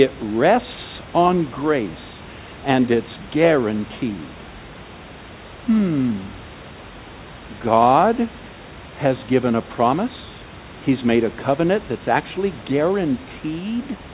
it rests on grace and it's guaranteed. Hmm. God has given a promise, He's made a covenant that's actually guaranteed